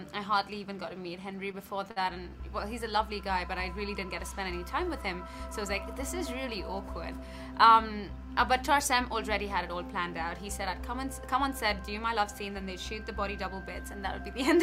I hardly even got to meet Henry before that. And well, he's a lovely guy, but I really didn't get to spend any time with him. So I was like, this is really awkward. Um, uh, but Tarsem already had it all planned out. He said I'd come on come on set, do my love scene, then they'd shoot the body double bits, and that would be the end